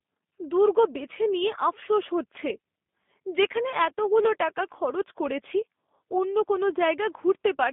দুর্গ বেছে নিয়ে আফসোস হচ্ছে, যেখানে এতগুলো টাকা খরচ করেছি অন্য কোনো জায়গা ঘুরতে